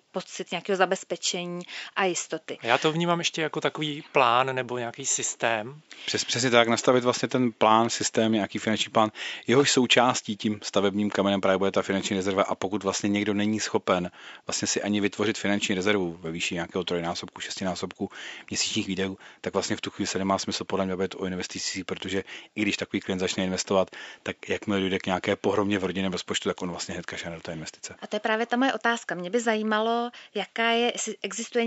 pocit nějakého zabezpečení a jistoty. Já to vnímám ještě jako takový plán nebo nějaký systém. Přes, přesně tak, nastavit vlastně ten plán, systém, nějaký finanční plán, jehož součástí tím stavebním kamenem právě bude ta finanční rezerva a pokud vlastně někdo není schopen vlastně si ani vytvořit finanční rezervu ve výši nějakého trojnásobku, šestinásobku měsíčních výdajů, tak vlastně v tu chvíli se nemá smysl podle mě bavit o investicích, protože i když takový klient začne investovat, tak jakmile dojde k nějaké pohromě v rodinném rozpočtu, tak on vlastně hnedka kašle do té investice. A to je právě ta moje otázka. Mě by zajímalo, jaká je, jestli existuje